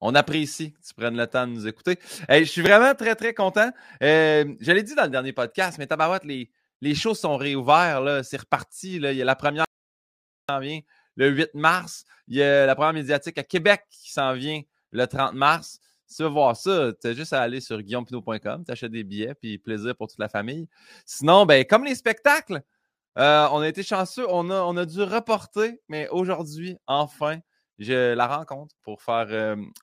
On apprécie que tu prennes le temps de nous écouter. je suis vraiment très, très content. Euh, je l'ai dit dans le dernier podcast, mais Tabarouette, les, les choses sont réouvertes. C'est reparti. Il y a la première s'en vient le 8 mars. Il y a la première médiatique à Québec qui s'en vient le 30 mars tu veux voir ça, tu as juste à aller sur guillaumepinot.com, tu achètes des billets, puis plaisir pour toute la famille. Sinon, ben, comme les spectacles, euh, on a été chanceux, on a, on a dû reporter, mais aujourd'hui, enfin, je la rencontre pour faire euh,